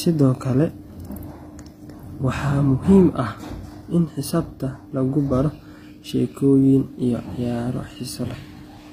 Sidoo kale, waxaa muhiim ah in xisaabta lagu baro sheekooyin iyo ciyaaro xiiso leh,